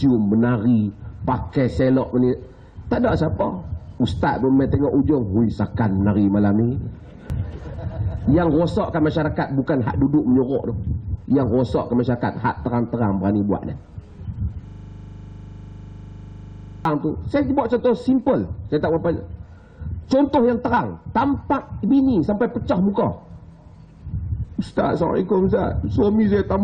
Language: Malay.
cium menari pakai selok ni tak ada siapa ustaz pun main tengok ujung hui sakan menari malam ni yang rosakkan masyarakat bukan hak duduk menyorok tu yang rosakkan masyarakat hak terang-terang berani buat dah tu saya buat contoh simple saya tak berapa contoh yang terang tampak bini sampai pecah muka Ustaz, Assalamualaikum Ustaz Suami saya